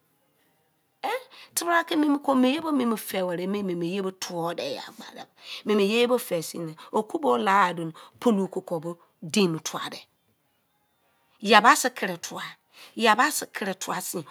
ehn, tebra ke ni ke mellge bo fe were iye tuwa deal me iye bo fe si ne okubo la donni pulu ko kobo dein mo tuwa de yabasi kere mo tuwa,